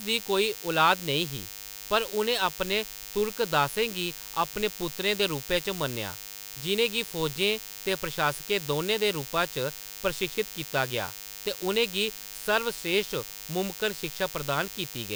दी कोई लुआद नेईं ही पर उʼनें अपने तुर्क दासें गी अपने पुत्तरें दे रूपै च मन्नेआ, जिʼनें गी फौजें ते प्रशासकें दौनें दे रूपा च प्रशिक्षत कीता गेआ ते उʼनें गी सर्वस्रेश्ठ मुमकन शिक्षा प्रदान कीती